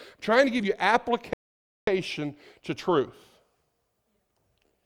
I'm trying to give you application to truth.